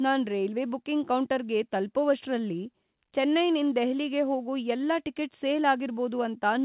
ನಾನ್ railway booking ಕೌಂಟರ್ಗೆ ತಲ್ಪೋವಷ್ಟ್ ರಲ್ ಚೆನ್ನೈನಿಂದ್ ದೆಹಲಿಗೆ ಹೋಗೋ ಎಲ್ಲಾ ಟಿಕೆಟ್ ಸೇಲ್ ಆಗಿರ್ಬೋದು ಅಂತ